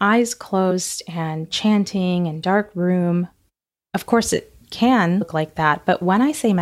eyes closed and chanting and dark room. Of course, it can look like that, but when I say